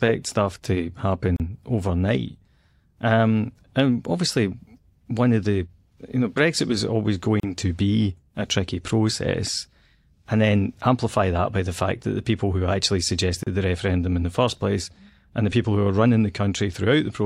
expect stuff to happen overnight. Um, and obviously, one of the, you know, Brexit was always going to be a tricky process. And then amplify that by the fact that the people who actually suggested the referendum in the first place and the people who were running the country throughout the